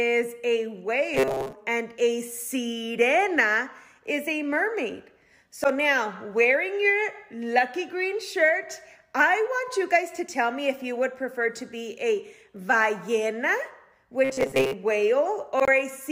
is a whale and a sirena is a mermaid. So now, wearing your lucky green shirt, I want you guys to tell me if you would prefer to be a ballena, which is a whale, or a